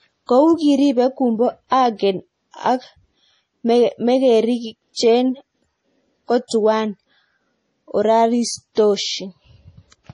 Kou kiripire kumbo agen ak mekericheng ko tuwan oraritoshin